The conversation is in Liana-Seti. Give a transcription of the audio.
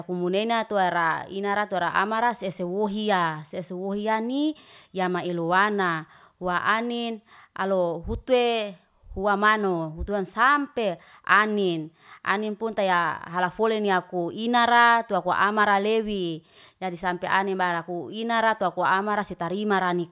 Yakumunaina tuara inara tuara amara se sewohiya, sese wohiyani ya maelu wana wa anin alo hutue, wamano hutuan sampe anin. Anin puante ya halafoleni ni aku inara amara lewi. Jadi sampe anembaraku inara tua aku amara setarimara